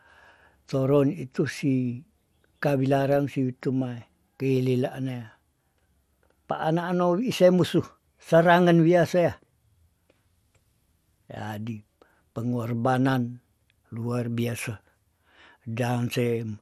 toron itu si kawilarang si witumae kei lilanea pa ananou wi se musuh sarangen wia seah yadip pengorbanan luar biasa dan sem